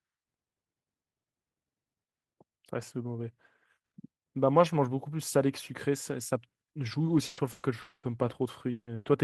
Ça reste mauvais. Bah moi, je mange beaucoup plus salé que sucré. Ça, ça joue aussi sur le fait que je consomme pas trop de fruits. Euh, toi, t'es